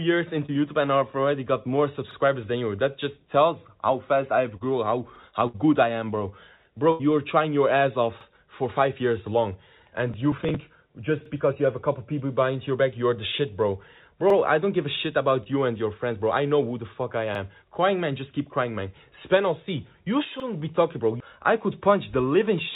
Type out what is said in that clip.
years into YouTube and I've already got more subscribers than you. That just tells how fast I've grown, how, how good I am, bro. Bro, you're trying your ass off for five years long and you think just because you have a couple people buying into your back, you're the shit, bro. Bro, I don't give a shit about you and your friends, bro. I know who the fuck I am. Crying man, just keep crying man. SpenLC, you shouldn't be talking, bro. I could punch the living